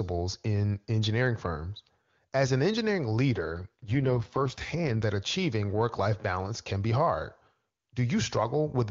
principals in engineering firms. As an engineering leader, you know firsthand that achieving work life balance can be hard. Do you struggle with